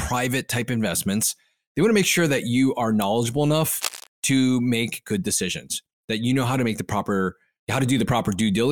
private type investments, they want to make sure that you are knowledgeable enough to make good decisions, that you know how to make the proper how to do the proper due